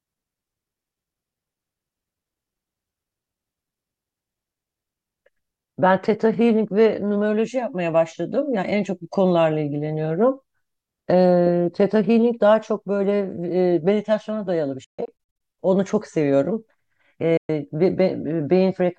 ben Theta Healing ve numeroloji yapmaya başladım. Yani en çok bu konularla ilgileniyorum. Ee, Theta Healing daha çok böyle e, meditasyona dayalı bir şey. Onu çok seviyorum. Ee, be- be- beyin